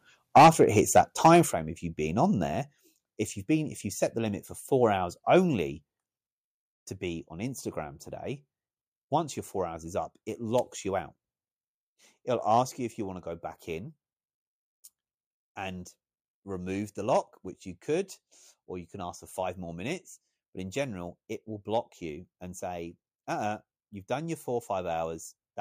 After it hits that time frame, if you've been on there, if you've been, if you set the limit for four hours only, to be on Instagram today, once your four hours is up, it locks you out. It'll ask you if you want to go back in and remove the lock, which you could, or you can ask for five more minutes. But in general, it will block you and say, uh uh-uh, you've done your four or five hours.